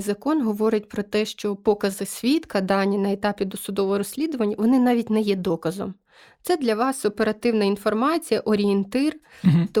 закон говорить про те, що покази свідка, дані на етапі досудового розслідування, вони навіть не є доказом. Це для вас оперативна інформація, орієнтир, угу.